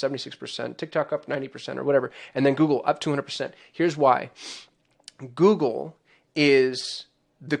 76%, TikTok up 90%, 100% or whatever, and then Google up 200%. Here's why Google is the